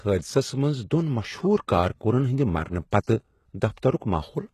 حٲدثس منٛز دۄن مشہوٗر کارکنن ہنٛدِ مرنہٕ پتہٕ دفترک ماحول